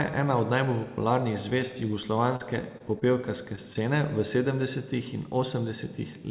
je ena od najbolj popularnih zvezd jugoslovanske popevkarske scene v sedemdesetih in osemdesetih